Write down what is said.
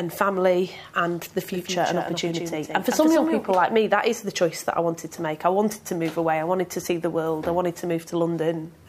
and family and the future and opportunity. And for some young people like me, that is the choice that I wanted to make. I wanted to move away. I wanted to see the world. I wanted to move to London